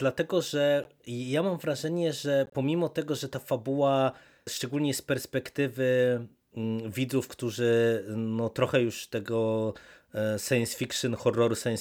dlatego, że ja mam wrażenie, że pomimo tego, że ta fabuła szczególnie z perspektywy Mm, widzów, którzy no, trochę już tego e, science fiction, horroru science